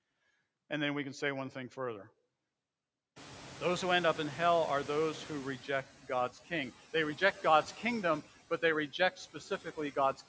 And then we can say one thing further. Those who end up in hell are those who reject God's king. They reject God's kingdom, but they reject specifically God's